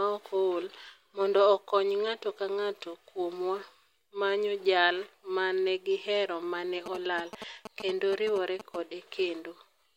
maok ool mondo okony ng'ato ka ng'ato kuomwa manyo jal ma ne gihero ma ne olal, kendo riwore kode kendo.